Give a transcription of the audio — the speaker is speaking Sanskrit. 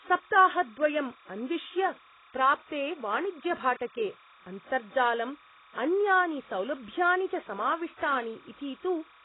सप्ताहद्वयं अन्विश्य प्राप्ते वाणिज्यभाटके अन्तर्जालं, अन्यानि सौलभ्यानि च समाविष्टानि इति तु